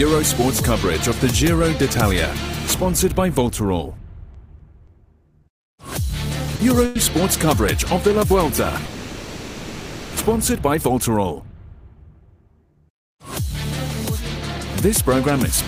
Eurosport's coverage of the Giro d'Italia, sponsored by Voltarol. Eurosport's coverage of the La Vuelta, sponsored by Voltarol. This program is